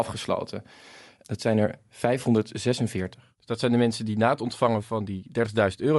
afgesloten. Dat zijn er 546. Dus dat zijn de mensen die na het ontvangen van die 30.000 euro